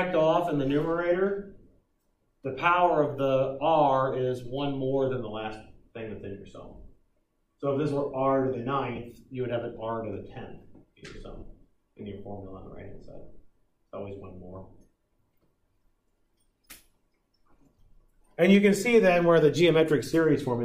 off in the numerator, the power of the r is 1 more than the last thing within your sum. So if this were r to the ninth, you would have an r to the 10th in your sum, in your formula on the right-hand side. It's always 1 more. And you can see then where the geometric series